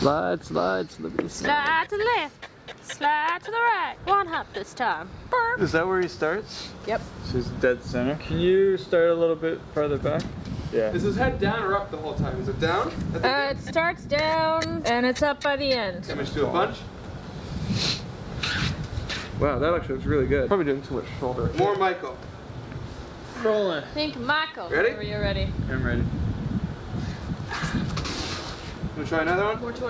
Slide, slide, slide. Slide to the left. Slide to the right. One hop this time. Burp. Is that where he starts? Yep. So he's dead center. Can you start a little bit further back? Yeah. Is his head down or up the whole time? Is it down? Uh, it starts down and it's up by the end. Can Damage do a bunch. Wow, that actually looks really good. Probably doing too much shoulder. More Michael. Rolling. Think Michael. Ready? Are you ready? I'm ready. You wanna try another one? More towards